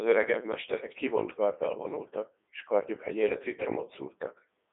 öregebb mesterek kivont karddal vonultak, s kardjuk hegyére citromot szúrtak.